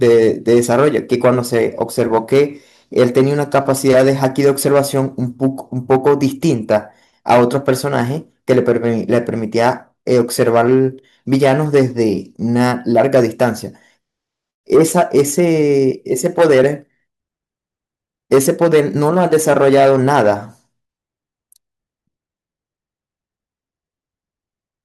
de- de desarrollo, que cuando se observó que él tenía una capacidad de haki de observación un, pu- un poco distinta a otros personajes que le, permi- le permitía eh, observar villanos desde una larga distancia. Esa, ese, ese poder, ese poder no lo ha desarrollado nada.